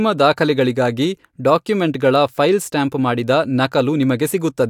ದಾಖಲೆಗಳಿಗಾಗಿ ಡಾಕ್ಯುಮೆಂಟ್ಗಳ file stamp ಮಾಡಿದ ನಕಲು ನಿಮಗೆ ಸಿಗುತ್ತದೆ.